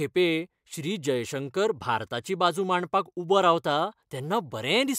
खेपे श्री. जयशंकर भारताची बाजू मांडपाक उबो रावता तेन्ना बरें